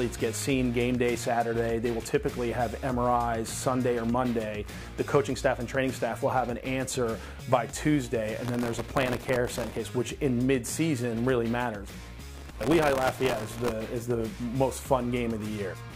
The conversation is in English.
get seen game day Saturday. They will typically have MRIs Sunday or Monday. The coaching staff and training staff will have an answer by Tuesday, and then there's a plan of care sent, case, which in mid-season really matters. Lehigh Lafayette is the, is the most fun game of the year.